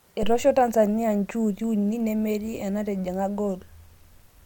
Etoosho Tanzania njuuti uni nemetii enatijing'a gool